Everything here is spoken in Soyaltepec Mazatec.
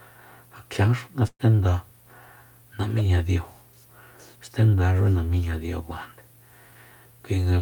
ja kjia xu nga stenda namiña diu stendaxu namiña diukuajande kuinga